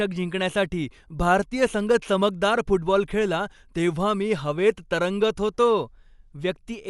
जिंकण्यासाठी भारतीय संघ चमकदार फुटबॉल खेळला तेव्हा मी हवेत तरंगत होतो. व्यक्ती